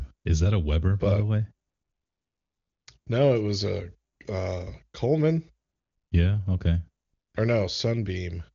Is that a Weber, but, by the way? No, it was a uh, Coleman. Yeah. Okay. Or no, Sunbeam.